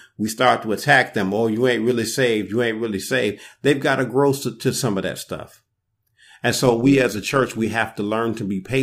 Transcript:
we start to attack them. Oh, you ain't really saved. You ain't really saved. They've got to grow to, to some of that stuff. And so we as a church, we have to learn to be